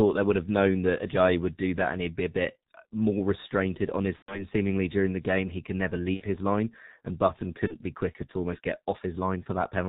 thought they would have known that Ajayi would do that, and he'd be a bit more restrained on his Seemingly during the game, he can never leave his line, and Button couldn't be quicker to almost get off his line for that